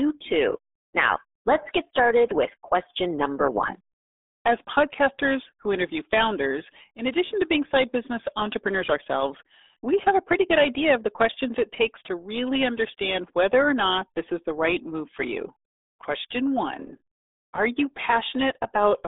you too. Now let's get started with question number one. As podcasters who interview founders, in addition to being side business entrepreneurs ourselves, we have a pretty good idea of the questions it takes to really understand whether or not this is the right move for you. Question one Are you passionate about a